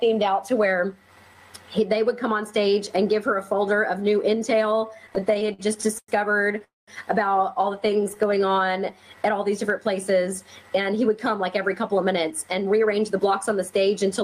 themed out to where he, they would come on stage and give her a folder of new intel that they had just discovered about all the things going on at all these different places and he would come like every couple of minutes and rearrange the blocks on the stage until